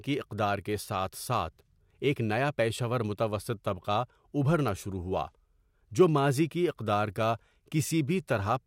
کی اقدار کے ساتھ ساتھ، ایک نیا پیشہ ور متوسط طبقہ ابھرنا شروع ہوا، جو ماضی کی اقدار کا کسی بھی طرح